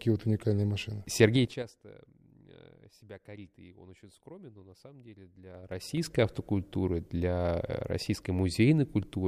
вот уникальные машины. Сергей часто э, себя корит, и он очень скромен, но на самом деле для российской автокультуры, для российской музейной культуры